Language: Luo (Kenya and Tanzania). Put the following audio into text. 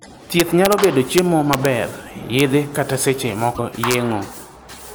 Thieth nyalo bedo cheimo maber, yedhe kata seche moko yeng'o.